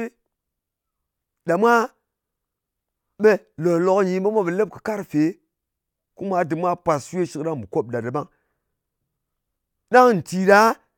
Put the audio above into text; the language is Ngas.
Ɗa mwa lòk-lòk nyi ɓe mwa pò lep kɨ karfe. Ko mwa dɨm mwa pwas shwe shɨk ɗang mù kop ɗa ɗɨ ɓang. Ɗang nti ɗa,